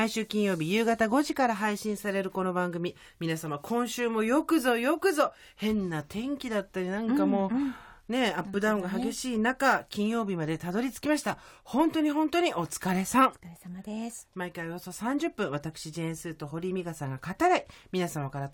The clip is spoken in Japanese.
毎週金曜日夕方5時から配信されるこの番組皆様今週もよくぞよくぞ変な天気だったりなんかもう、うんうんね、アップダウンが激しい中、ね、金曜日までたどり着きました。本当に本当にお疲れさん。お疲れ様です。毎回およそ30分、私、ジェーンスーと堀井美香さんが語らい、皆様から